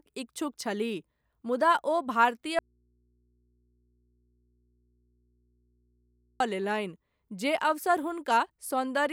इच्छुक छलीह, मुदा ओ भारतीय लेलनि, जे अवसर हुनका सौन्दर्य